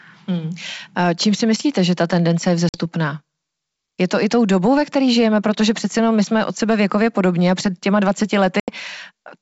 Hmm. Čím si myslíte, že ta tendence je vzestupná? je to i tou dobou, ve které žijeme, protože přece jenom my jsme od sebe věkově podobně a před těma 20 lety